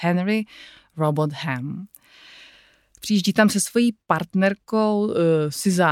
Henry Robotham přijíždí tam se svojí partnerkou uh, Suzanne,